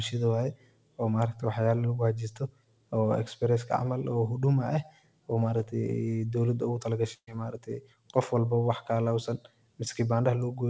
bulshada waye oomaaragte waxyalaha luguhagajiyo oo express camal oo huduma eh oo dowlaha ogutalagashay in qof walbo oo wax kahalawsan mise kibandaha lugugoyo